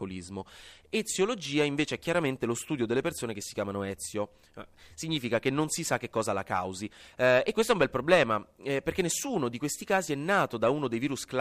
dall'alcolismo. Eziologia invece è chiaramente lo studio delle persone che si chiamano Ezio. Eh, significa che non si sa che cosa la causi. Eh, e questo è un bel problema, eh, perché nessuno di questi casi è nato da uno dei virus